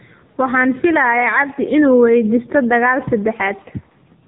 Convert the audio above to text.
"Waxaan filayaa [Cabdi] inuu waydiisto dagaal saddexaad.